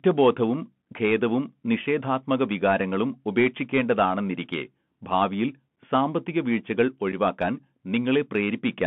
കുറ്റബോധവും ഖേദവും നിഷേധാത്മക വികാരങ്ങളൂം ഉപേക്ഷിക്കേണ്ടതാണെന്നിരിക്കെ, ഭാവിയിൽ സാമ്പത്തികവീഴ്ചകൾ ഒഴിവാക്കാൻ നിങ്ങളെ പ്രേരിപ്പിക്കാനും